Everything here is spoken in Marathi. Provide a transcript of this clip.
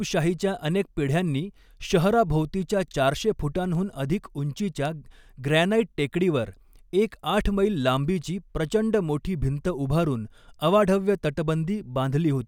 कुतुबशाहीच्या अनेक पिढ्यांनी शहराभोवतीच्या चारशे फूटांहुन अधिक उंचीच्या ग्रॅनाइट टेकडीवर एक आठ मैल लांबीची प्रचंड मोठी भिंत उभारून अवाढव्य तटबंदी बांधली